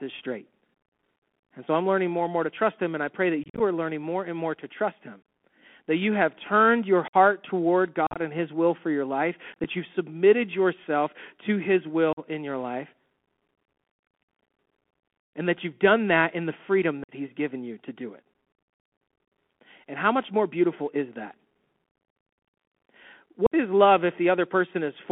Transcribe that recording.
is straight. And so I'm learning more and more to trust Him, and I pray that you are learning more and more to trust Him. That you have turned your heart toward God and His will for your life, that you've submitted yourself to His will in your life, and that you've done that in the freedom that He's given you to do it. And how much more beautiful is that? What is love if the other person is